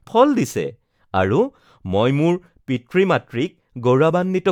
ফল দিছে আৰু মই মোৰ পিতৃ-মাতৃক গৌৰৱান্বিত